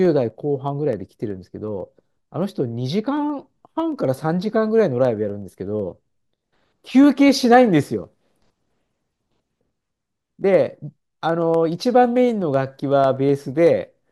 代後半ぐらいで来てるんですけど、あの人2時間半から3時間ぐらいのライブやるんですけど、休憩しないんですよ。で、あの、一番メインの楽器はベースで、